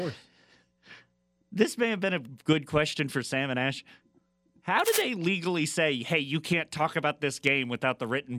course. this may have been a good question for Sam and Ash. How do they legally say, "Hey, you can't talk about this game without the written